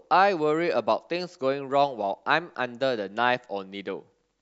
I worry about things going wrong while I'm under the knife or needle